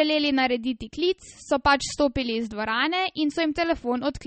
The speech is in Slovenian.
želeli narediti klic, so pač stopili iz dvorane in so jim telefon